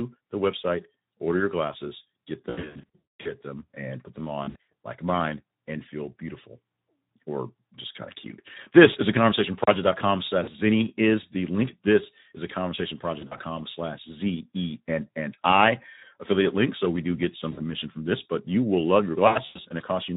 the website, order your glasses, get them in, look at them, and put them on like mine, and feel beautiful or just kind of cute. This is a conversationproject.com slash Zenni is the link. This is a conversationproject.com slash Z E N N I affiliate link. So we do get some commission from this, but you will love your glasses and it costs you